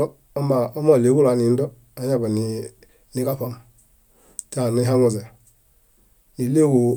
omaɭeġulo aniindo kañaḃaniġaṗam teanixaŋuze. Níɭeġu